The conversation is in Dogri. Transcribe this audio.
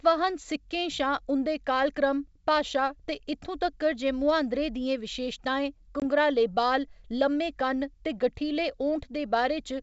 सातवाहन सिक्कें शा उं'दे कालक्रम, भाशा ते इत्थूं तक्कर जे मुहांदरें दियें विशेशताएं, घुंगराले बाल, लम्मे कन्न ते गठीले ओंठ दे बारे च